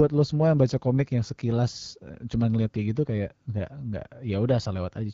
buat lo semua yang baca komik yang sekilas uh, cuman ngeliat kayak gitu kayak nggak nggak ya udah asal lewat aja.